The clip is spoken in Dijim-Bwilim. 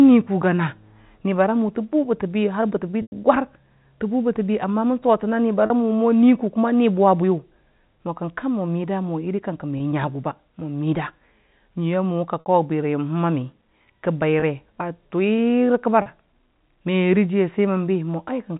gani nikʊ ga nibarriyamʊ ta bʊ natabi har wajən gwar ta bʊ batabi amma man sotana nibari yamʊ mo nikʊ mo kankam mo mida mo iri kangkə mə agagʊ mida ngwiya mʊwə ka kawə bi ra yambam a mi kabairə a gwiro kabar məraji swimanbi məkam